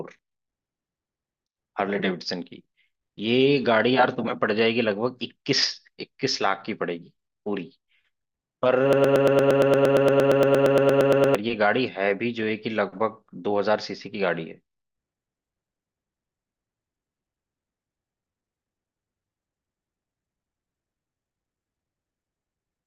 four Harley Davidson की ये गाड़ी यार तुम्हें पड़ जाएगी लगभग इक्कीस इक्कीस लाख की पड़ेगी पूरी पर पर ये गाड़ी है भी जो है कि लगभग दो हजार सीसी की गाड़ी है